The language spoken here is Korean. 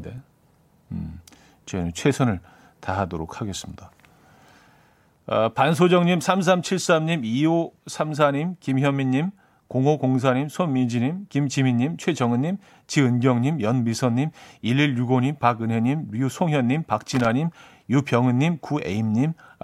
음, 저희는 최선을 다하도록 하겠습니다. 어, 반소정님, 3373님, 2534님, 김현민님, 0504님, 손민지님, 김지민님, 최정은님, 지은경님, 연미선님, 1165님, 박은혜님, 류송현님, 박진아님, 유병은님, 구에임님